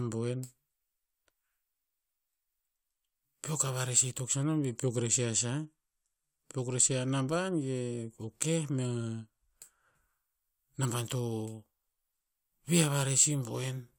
boen. Peak a varer sih toksan no bir peok rer sih a sah? Peok rer siha naban ge o keh mea naban to, vih a varer si boen.